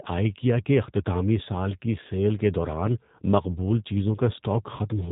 IKEA کے اختتامی سال کی سیل کے دوران مقبول چیزوں کا اسٹاک ختم